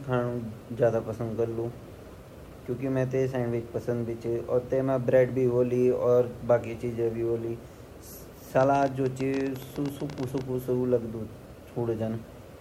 ज़्यादा से ज़्यादा सलाद ही पसंद ची सैंडविच ता कभी-कभी ही पसंद ची सैंडविच ता चला कबि कबर भूखी छिन कखि सफर कन लगया छिन अर खानों नी तब हम संविच खानदा अर सलाद ता हम रोज़ खांदा ता